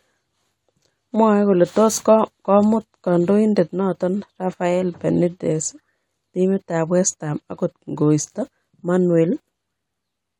Mwae kole tos komut kandoindet noton Rafael Benitez timit ab Westham angot koisto Manuel